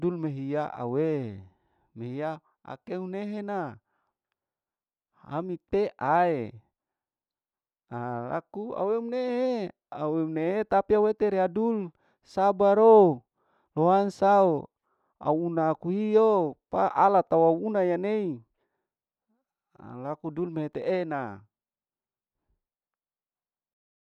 dunme hiya awe ne hiya akeu nehe na ami teae alaku awemneheee, awem nehe tapi awe tera dulu sabaro huansao au una aku hioo pa ala tawau una alei laku dunmete ena.